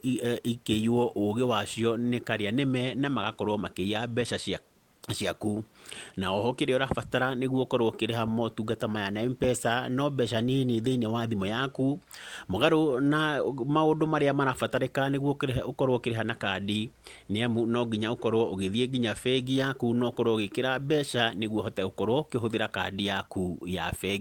ikĩiywo ũgĩ wacio nĩ karĩa nĩme na magakorwo makĩiya mbeca ciaku. Na oho kĩrĩa ũrabatara nĩguo ũkorwo ũkĩhũthĩra motungata maya na M-pesa, no mbeca nini thĩinĩ wa thimũ yaku, mũgarũ na maũndũ marĩa marabatarĩka nĩguo ũkĩrĩha ũgakorwo ũkĩrĩha na kandi. Nĩamu nonginya ũkorwo ũgĩthiĩ nginya bengi yaku nokorwo ũgĩkĩra mbeca nĩguo ũhote gũkorwo ũkĩhũthĩra kandi yaku ya